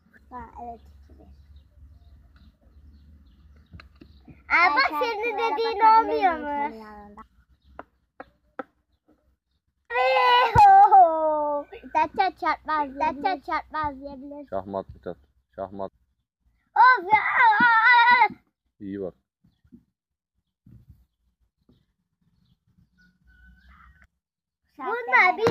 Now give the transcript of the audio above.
Ha evet. Ama senin dediğini olmuyor mu? Zaten çarpmaz diyebilir. Şahmat bir tat. Of ya! İyi bak. Bunlar